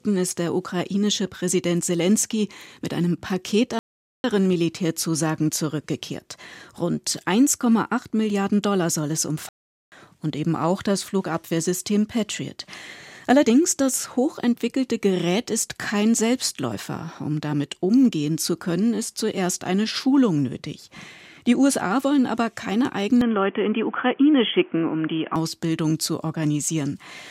ist der ukrainische Präsident Zelensky mit einem Paket weiteren Militärzusagen zurückgekehrt. Rund 1,8 Milliarden Dollar soll es umfassen und eben auch das Flugabwehrsystem Patriot. Allerdings, das hochentwickelte Gerät ist kein Selbstläufer. Um damit umgehen zu können, ist zuerst eine Schulung nötig. Die USA wollen aber keine eigenen Leute in die Ukraine schicken, um die Ausbildung zu organisieren.